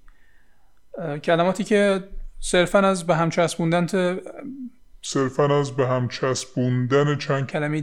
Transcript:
کلماتی که صرفا از به هم چسبوندن ت... صرفا از به هم چسبوندن چند کلمه